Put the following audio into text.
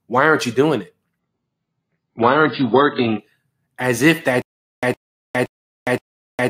Why aren't you doing it? Why aren't you working as if that's of